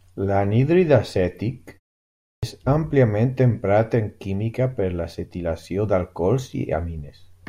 L'anhídrid acètic és àmpliament emprat en química per l'acetilació d'alcohols i amines.